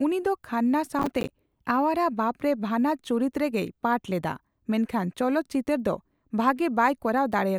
ᱩᱱᱤ ᱫᱚ ᱠᱷᱟᱱᱱᱟ ᱥᱟᱣᱛᱮ ᱟᱣᱣᱟᱨᱟ ᱵᱟᱯ ᱨᱮ ᱵᱷᱟᱱᱟᱨ ᱪᱩᱨᱤᱛ ᱨᱮᱜᱮᱭ ᱯᱟᱴᱷ ᱞᱮᱫᱟ, ᱢᱮᱱ ᱠᱷᱟᱱ ᱪᱚᱞᱚᱛ ᱪᱤᱛᱟᱹᱨ ᱫᱚ ᱵᱷᱟᱜᱮ ᱵᱟᱭ ᱠᱚᱨᱟᱣ